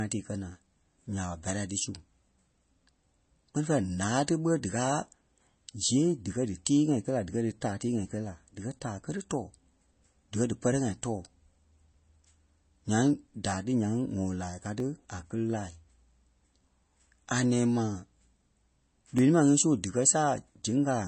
ŋai tii kɛ́ naa nya ɓa balai ti su. Kpɛ́ni fêi la láa ti ɓé díkaa zee díkɛ dí tii-ŋai kɛ́ la díkɛ dí taa tíi-ŋai kɛ́ la. Díkɛ taa kele tɔɔ, dikɛ dí pɛrɛ ŋai tɔɔ. Nyaŋ, daa tí nyaŋ ŋɔ láa kaa ti a kele láa. A nɛ̃ɛ ma lonii ma su díkɛ saa ziŋ kalaŋ